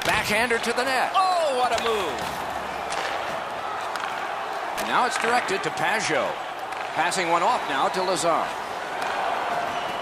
Backhander to the net. Oh, what a move. And now it's directed to Pageau. Passing one off now to Lazar.